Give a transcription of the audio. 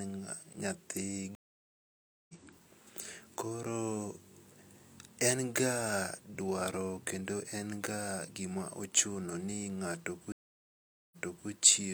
nyathi koro en ga dwaro kendo en ga gima ochuno ni ng'ato kochiewo